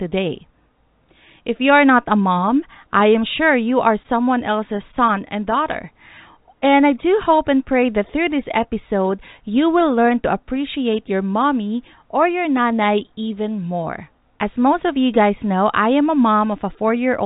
today. If you are not a mom, I am sure you are someone else's son and daughter. And I do hope and pray that through this episode, you will learn to appreciate your mommy or your nana even more. As most of you guys know, I am a mom of a four year